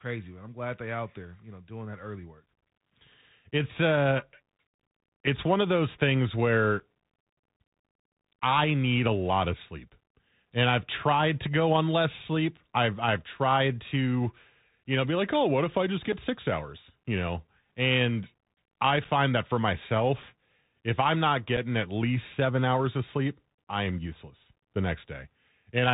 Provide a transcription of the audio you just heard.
crazy. But I'm glad they out there, you know, doing that early work. It's uh, it's one of those things where I need a lot of sleep, and I've tried to go on less sleep. I've I've tried to, you know, be like, oh, what if I just get six hours, you know, and I find that for myself, if I'm not getting at least seven hours of sleep, I am useless the next day. And